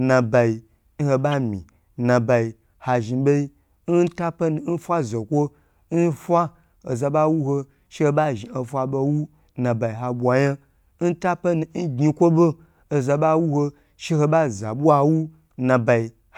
n naba, nho bam, n naba ha zhn bo yi nta peni nfa zokwo nfa oza ba wu ho sheho ba zhi ofa bo wu nnabayi ha bwa yam ntaeni ngni kwo bo oza baw ho she ho ba zabwa wo nna bayi